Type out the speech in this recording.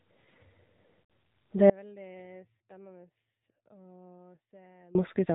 Det moskusene.